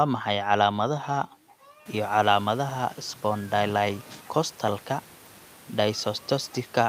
maxay calaamadaha iyo calaamadaha Spondylocostalka dysostosiska